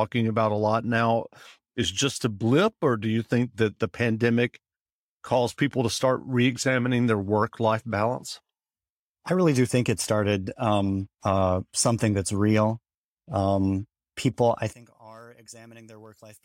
talking about a lot now, is just a blip, or do you think that the pandemic cause people to start reexamining their work life balance? I really do think it started um, uh, something that's real. Um, people, I think, are examining their work life